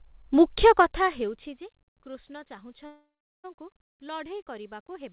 ମୁଖ୍ୟ କଥା ହେଉଛି ଯେ, କୃଷ୍ଣ ଚାହୁଁଛନ୍ତି ଅର୍ଜୁନଙ୍କୁ ଲଢ଼େଇ କରିବାକୁ